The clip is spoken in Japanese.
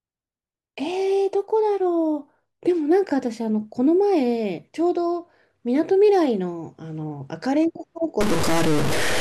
えー、どこだろう。でもなんか私、あの、この前、ちょうど、みなとみらいの、あの、赤レンガ倉庫とかある